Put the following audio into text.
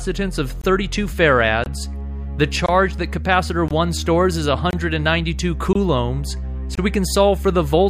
of 32 farads. The charge that capacitor 1 stores is 192 coulombs, so we can solve for the